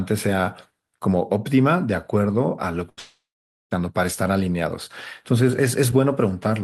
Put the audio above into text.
sea como óptima de acuerdo a lo que buscando para estar alineados. Entonces, es, es bueno preguntarlo,